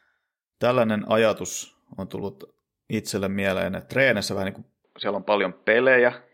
tällainen ajatus on tullut itselle mieleen, että treenissä vähän niin kuin, siellä on paljon pelejä,